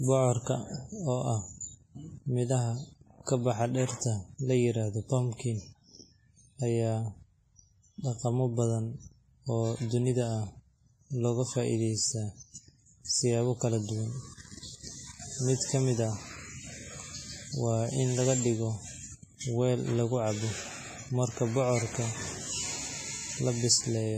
Bocorka, oo ah midhaha ka baxa dhirta la yiraahdo pumpkin, ayaa dhaqamo badan oo dunida ah looga faa’iideystaa siyaabo kala duwan, mid ka mid ahna waa in laga dhigo weel lagu cabbo. Marka bocorka la bisleeyo